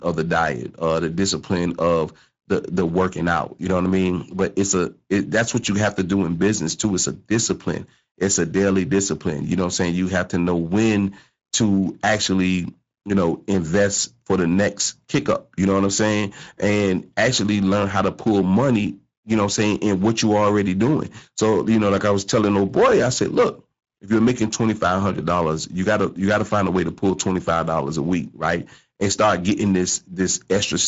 of the diet, uh, the discipline of the the working out. You know what I mean? But it's a it, that's what you have to do in business too. It's a discipline. It's a daily discipline. You know what I'm saying? You have to know when to actually, you know, invest for the next kick up. You know what I'm saying? And actually learn how to pull money. You know what I'm saying? And what you are already doing. So you know, like I was telling old boy, I said, look if you're making twenty five hundred dollars, you gotta you gotta find a way to pull twenty five dollars a week, right? And start getting this this extra